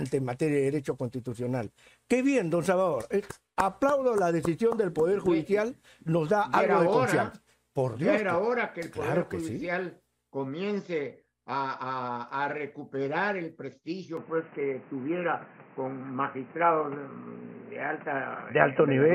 en materia de derecho constitucional. Qué bien, don Salvador. Eh, aplaudo la decisión del Poder Judicial, nos da algo de confianza. Por Dios. ahora que el Poder Judicial comience a, recuperar el prestigio pues que tuviera con magistrados mm, de alta de alto nivel,